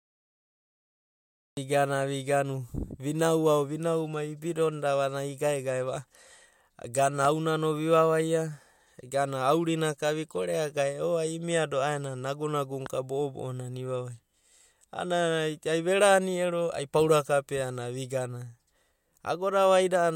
vigana vigana vidu bai da, vinau ao vinaumai, ibi donda va a’anana ai igaegae, gana an nano vivaia auri na ka vi ko rea, o ai imia do nagu naka bo’o bo’o nana ka ive vaia, ai verani ero paura kapea na viva vaia, ago da vaida